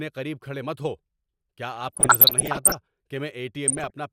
قریب کھڑے مت ہوں! کیا آپ کو نظر نہیں آتا کہ میں اے ٹی ایم میں اپنا